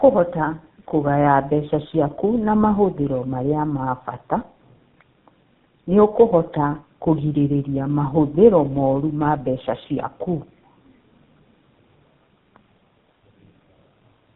ũkũhota kũgaya mbeca ciaku na mahũthĩro marĩa ma bata, nĩ ũkũhota kũgirĩrĩria mahũthĩro moru ma mbeca ciaku.